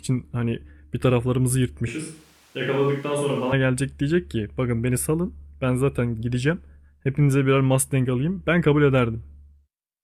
için hani bir taraflarımızı yırtmışız. Yakaladıktan sonra bana gelecek diyecek ki bakın beni salın ben zaten gideceğim. Hepinize birer Mustang alayım. Ben kabul ederdim.